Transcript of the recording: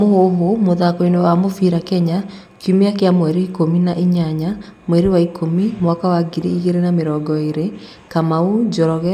Mũhuhu, mũthakoini wa mũbĩra Kenya, Kiumia kia mweri ikũmi na inyanya, mweri wa ikũmi, mwaka wa ngiri igĩrĩ na mĩrongo ĩrĩ :Kamau, Njoroge